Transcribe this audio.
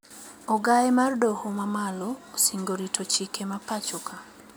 Ogae mar doho mamalo osingo rito chike mapachoka